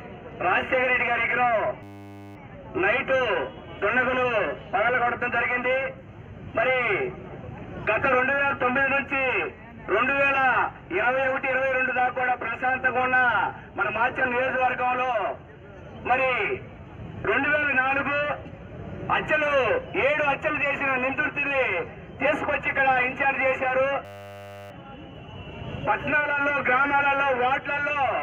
రాజశేఖర రెడ్డి గారి విగ్రహం నైటు దుండగులు పగలగొట్టడం జరిగింది మరి గత రెండు వేల తొమ్మిది నుంచి రెండు వేల ఇరవై ఒకటి ఇరవై రెండు దాకా కూడా ప్రశాంతంగా ఉన్న మన మార్చం నియోజకవర్గంలో మరి రెండు వేల నాలుగు అచ్చలు ఏడు అచ్చలు చేసిన నిందితుడిని తీసుకొచ్చి ఇక్కడ ఇన్ఛార్జ్ చేశారు పట్టణాలలో గ్రామాలలో వార్డులలో